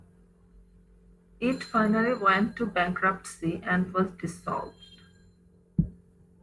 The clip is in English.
It finally went to bankruptcy and was dissolved.